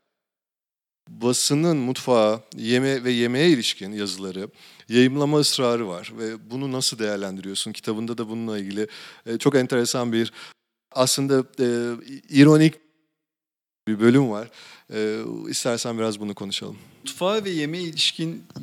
basının mutfağa, yeme ve yemeğe ilişkin yazıları yayımlama ısrarı var ve bunu nasıl değerlendiriyorsun? Kitabında da bununla ilgili e, çok enteresan bir aslında e, ironik bir bölüm var. E, istersen biraz bunu konuşalım. Mutfağa ve yemeğe ilişkin